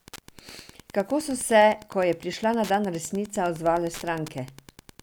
Kako so se, ko je prišla na dan resnica, odzvale stranke?